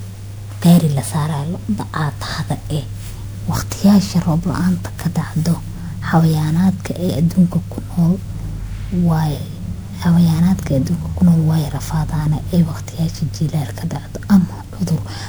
gaari la saarayaa. Loo dha cata-yasha ah waqtiyada roob la’aanta ka dhacdo xayawaannada adduunka ku nool wey rafadaan. Na iyo waqtiyada jilaalka ku dhacdo ama cudur.